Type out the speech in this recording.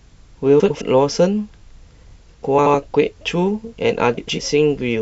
Wilfed Lawson Kwa Geok Choo and Ajit Singh Gill